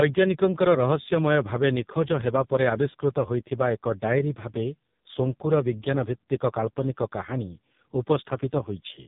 ବୈଜ୍ଞାନିକଙ୍କର ରହସ୍ୟମୟ ଭାବେ ନିଖୋଜ ହେବା ପରେ ଆବିଷ୍କୃତ ହୋଇଥିବା ଏକ ଡାଏରୀ ଭାବେ ଶୋଙ୍କୁର ବିଜ୍ଞାନଭିତ୍ତିକ କାଳ୍ପନିକ କାହାଣୀ ଉପସ୍ଥାପିତ ହୋଇଛି ।